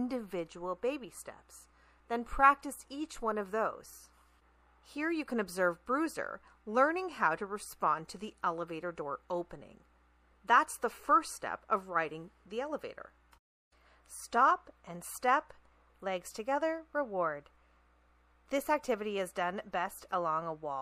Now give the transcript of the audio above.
individual baby steps, then practice each one of those. Here you can observe Bruiser learning how to respond to the elevator door opening. That's the first step of riding the elevator. Stop and step, legs together, reward. This activity is done best along a wall,